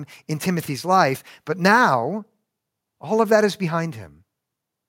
in Timothy's life, but now all of that is behind him.